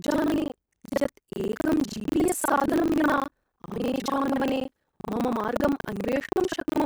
जाने यत् एकं जि.पि.एस्. साधनं विना अमेझोन् वने मम मार्गम् अन्वेष्टुं शक्नोमि